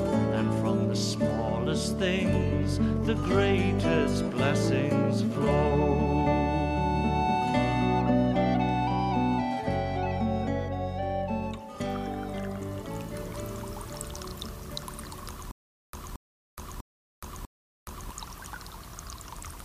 And from the smallest things, the greatest blessings flow.